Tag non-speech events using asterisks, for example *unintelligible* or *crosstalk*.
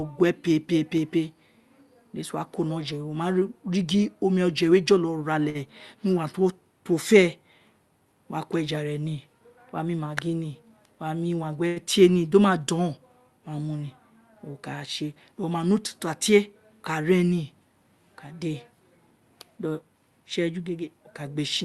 gue *unintelligible* di we si wa ko ni oje we wo ma ri gin omi oje jolo re ale ti wo fēē, wo wa ko eja re nii wo wa mu maggi ni, gba mu uueengue tie ni di o ma don ro kamu, wo kase, wo ma ne̱ ututa tiē wo ka re ni wo ka dē ni useju gege woka gbē ṣi.